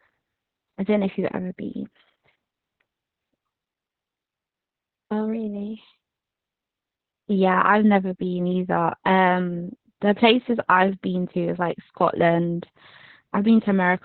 I don't know if you've ever been. Oh, really? Yeah, I've never been either. Um, the places I've been to is like Scotland. I've been to America,